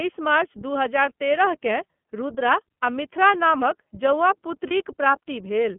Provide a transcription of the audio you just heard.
तेइस मार्च दू हजार तेरहकेँ रुद्रा आ मिथ्रा नामक जौआ पुत्रीक प्राप्ति भेल।